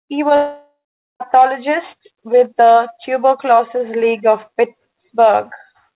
He was pathologist with the Tuberculosis League of Pittsburg.